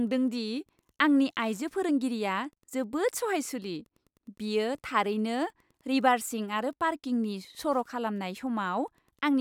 दि आंनि आइजो फोरोंगिरिया जोबोद सहायसुलि, बेयो थारैनो रिभार्सिं आरो पार्किंनि सर' खालामनाय समाव आंनि